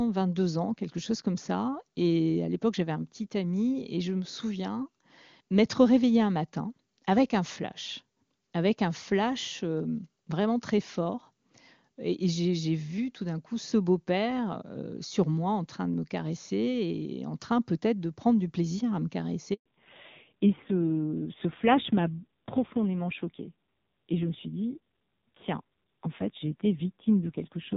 22 ans, quelque chose comme ça. Et à l'époque, j'avais un petit ami et je me souviens m'être réveillée un matin avec un flash, avec un flash vraiment très fort. Et, j'ai vu tout d'un coup ce beau-père sur moi en train de me caresser et en train peut-être de prendre du plaisir à me caresser. Et ce, flash m'a profondément choqué Et je me suis dit, tiens, en fait, j'ai été victime de quelque